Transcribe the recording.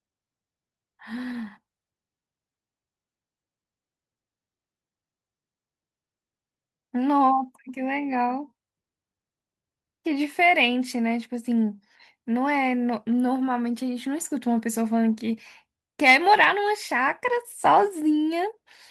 Nossa, que legal. Que diferente, né? Tipo assim, não é. no- normalmente a gente não escuta uma pessoa falando que Quer morar numa chácara sozinha?